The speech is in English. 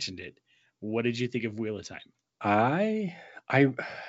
mentioned it. What did you think of Wheel of Time? I, I,